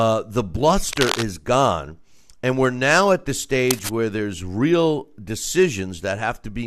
uh, the bluster is gone." And we're now at the stage where there's real decisions that have to be